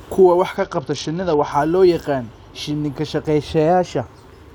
Kuwa wax ka qabta shinnida waxaa loo yaqaan "shini kashaqeyasha."